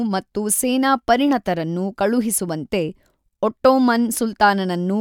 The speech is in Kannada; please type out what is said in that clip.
ಮತ್ತು ಸೇನಾ ಪರಿಣತರನ್ನು ಕಳುಹಿಸುವಂತೆ ಒಟ್ಟೋಮನ್ ಸುಲ್ತಾನನನ್ನು